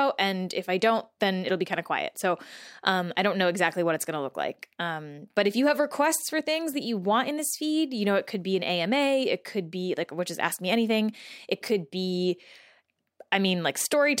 about, and if I don't, then it'll be kind of quiet. So um, I don't know exactly what it's going to look like. Um, but if you have requests for things that you want in this feed, you know, it could be an AMA, it could be like which is Ask Me Anything, it could be I mean, like story